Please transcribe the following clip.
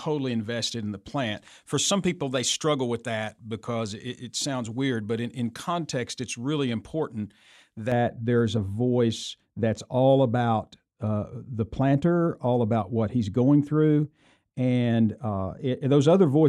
totally invested in the plant. For some people, they struggle with that because it, it sounds weird, but in, in context, it's really important that there's a voice that's all about uh, the planter, all about what he's going through, and uh, it, those other